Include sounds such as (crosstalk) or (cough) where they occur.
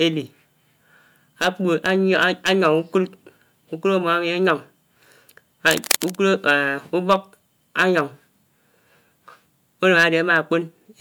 èdi, ákpòn, (hesitation) áyong áyòng ukòd ámò ámi áyòng ukòd (hesitation) ubòk áyòng unàm ádè ámákpòn